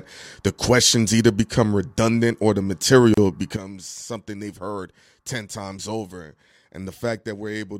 the questions either become redundant or the material becomes something they've heard 10 times over. And the fact that we're able